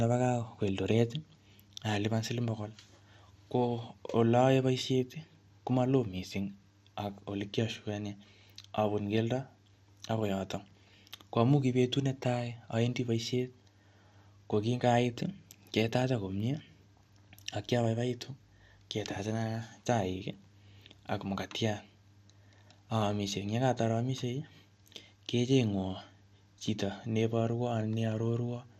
nebo kaa ko Eldoret alipan siling pokol. Ko ole aaei poishet ko maloo mising ak ole kiashukanee. Apun keldo akoi yotok. Ko amuu ki betut netai awendi poishet ko kingaiit ketacha komie ako kiapaipaitu. Ketachena chaik ak makatiat. Aamishe, ye kaatar aamishei kechengwa chito neiparwa ana neiarorwa